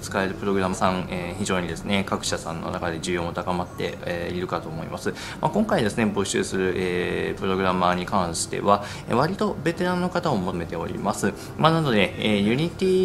使えるプログラマさん、え非常にですね各社さんの中で需要も高まって、えいるかと思います、まあ、今回ですね募集する、えプログラマーに関しては、え割とベテランの方を求めております、まあ、なので、え Unity